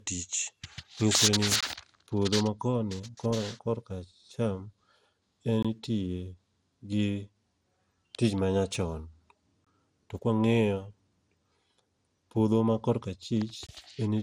jatich. Mang'isore ni puodho ma koni ko korka acham en itiye gi tich ma nyachon. To kwang'iyo puodho ma korka chich, en